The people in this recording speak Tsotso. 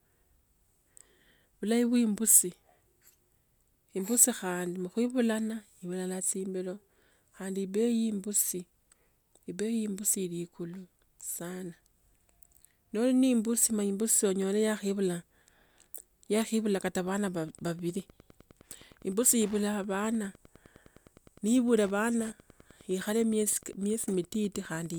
mulayi bwa imbusi, imbusi khandi, mu kuibulana, bhullala tsimbero. Khandi ibei ya imbusi ibei imbusi ili ikulu sana. No ili ne imbusi ma imbusi so nyola yakhaeibula, yakhaeibula kata bana bav-bavili. Imbusi ibhula bhana, ne ibhula bhana neikhala miezi khat miezi mititi khandi